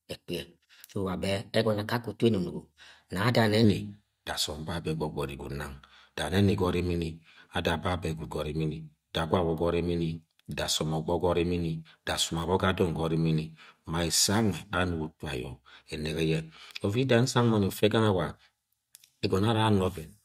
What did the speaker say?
ekpi ye so, wia be egono akake utu enu-nugo ne ada ne ni da asom ba gbogbori gwind nang da nẹ ni ga orimini ada babẹ gwud ga orimini da gwawo ga orimini da asọm ogbon ga orimini da asom abo ga dọng ga orimini ma ese amue anugo utu ayo enegene oven yi da ye nsong moni mfe amue wa-a egọnọ arse ara ana ama oven